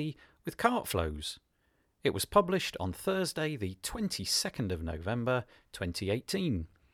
with Cart Flows. It was published on Thursday, the 22nd of November 2018.